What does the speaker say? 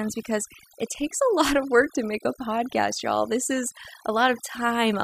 because it takes a lot of work to make a podcast, y'all. This is a lot of time, a